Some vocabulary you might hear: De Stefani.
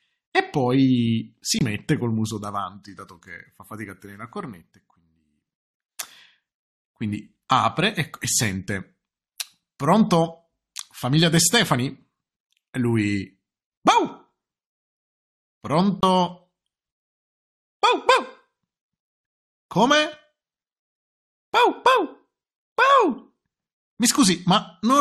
e poi si mette col muso davanti, dato che fa fatica a tenere la cornetta. e Quindi, quindi apre e, e sente, pronto? Famiglia De Stefani? E lui, Bau! Pronto? Bau, bau! Come? Bau, bau! Bau! Mi scusi, ma non